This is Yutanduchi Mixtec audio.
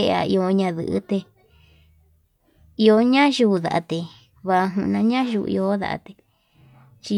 ñaño'o ndayute iho ña'a yuu ndate, vanguna ña yuu iho yate chi